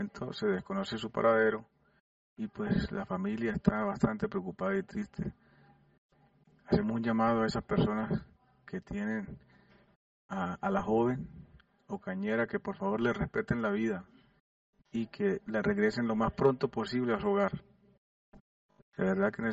momento se desconoce su paradero y pues la familia está bastante preocupada y triste. Hacemos un llamado a esas personas que tienen a, a la joven o cañera que por favor le respeten la vida y que la regresen lo más pronto posible a su hogar. De verdad que